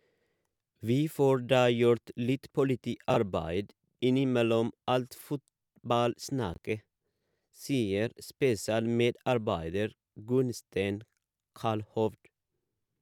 - Vi får da gjort litt politiarbeid innimellom alt fotballsnakket, sier spesialmedarbeider Gunnstein Kallhovd.